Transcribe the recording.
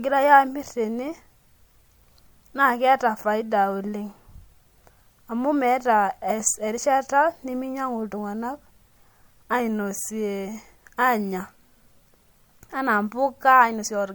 kegirai amir tene na keeta faida oleng amu meeta erishata niminyangu ltunganak anya ana mpuka ainosie